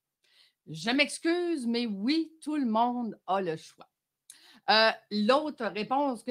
Je m'excuse, mais oui, tout le monde a le choix. Euh, l'autre réponse que